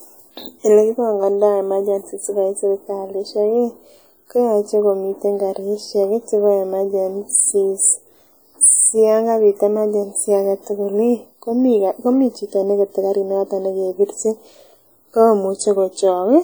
Elekibongondoo emergency sikoit sipitalisiek ko yoche komiten karisiek chebo emergencies si yan kabit emergency aketugul ih komii chito nekete karinoton nekebirchin komuche kochok ih